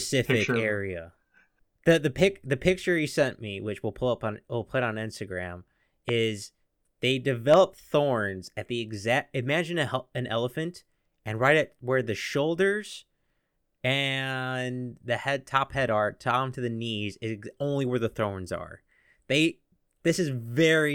specific picture. area. the the pic The picture you sent me, which we'll pull up on, we'll put on Instagram, is they develop thorns at the exact. Imagine a, an elephant, and right at where the shoulders and the head top head are down to the knees is only where the thorns are. They this is very